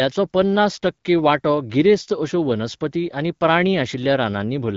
पन्नास टक्के वांटो गिरेस्त अश्यो वनस्पती आनी प्राणी आशिल्ल्या रानांनी भरला.